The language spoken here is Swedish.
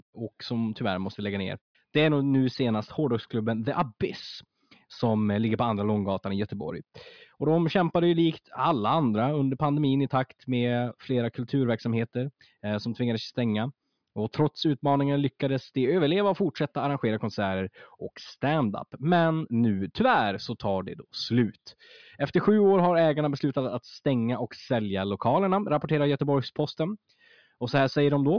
och som tyvärr måste lägga ner. Det är nog nu senast hårdrocksklubben The Abyss som eh, ligger på andra Långgatan i Göteborg. Och de kämpade ju likt alla andra under pandemin i takt med flera kulturverksamheter eh, som tvingades stänga. Och trots utmaningen lyckades de överleva och fortsätta arrangera konserter och stand-up. Men nu, tyvärr, så tar det då slut. Efter sju år har ägarna beslutat att stänga och sälja lokalerna, rapporterar Göteborgs-Posten. Och så här säger de då.